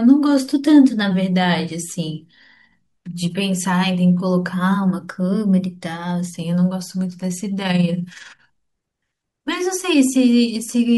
eu não gosto tanto, na verdade, assim, de pensar em ter que colocar uma câmera e tal, assim, eu não gosto muito dessa ideia. Mas não sei, esse, esse